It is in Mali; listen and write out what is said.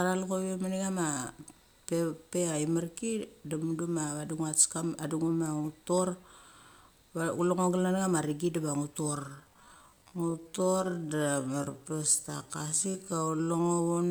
thal ngo ve ia imerki. De mudu ma ngoas kama de nguma ngu tor. Va chuiengo ngunatha ma reggi da ngu tor. Ngu tor da a merpes daka asika kel ngo vono